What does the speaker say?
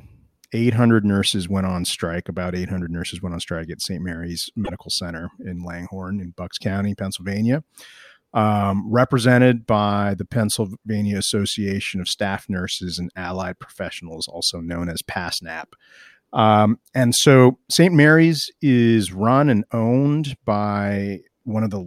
800 nurses went on strike. About 800 nurses went on strike at St. Mary's Medical Center in Langhorne in Bucks County, Pennsylvania. Um, represented by the Pennsylvania Association of Staff Nurses and Allied Professionals, also known as PASNAP. Um, and so St. Mary's is run and owned by one of the